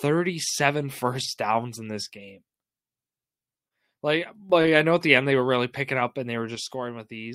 37 first downs in this game. Like, like I know at the end they were really picking up and they were just scoring with these.